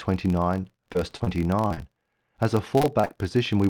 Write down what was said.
29, verse 29. As a fallback position, we